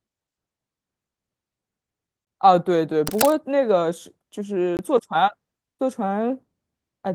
啊，对对，不过那个是就是坐船，坐船，哎，